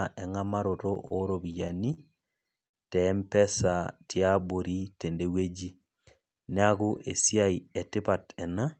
eng'amaroto oropiyiani, te M-PESA tiabori tedewueji. Neeku esiai etipat ena,